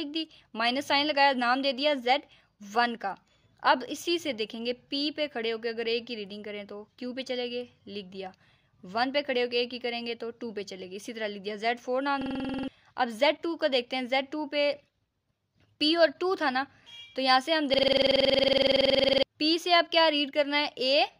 लिख दी minus sign लगाया नाम दे दिया जेड वन का अब इसी से देखेंगे पी पे खड़े होकर अगर ए की रीडिंग करें तो क्यू पे चले गए लिख दिया वन पे खड़े होकर ए की करेंगे तो टू पे चले गए इसी तरह लिख दिया जेड फोर नाम अब जेड टू को देखते हैं जेड टू पे पी और टू था ना तो यहाँ से हम पी से अब क्या रीड करना है ए